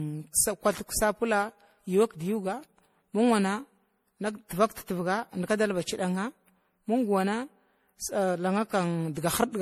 diga da kuthiru sabula muugwa tivak badtivga mingwana lagak diga